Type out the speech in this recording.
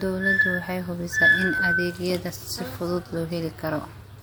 Dawladdu waxay hubisaa in adeegyada si fudud loo heli karo.